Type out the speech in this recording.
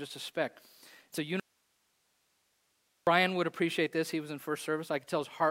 just a speck. It's a universe Brian would appreciate this. He was in first service. I could tell his heart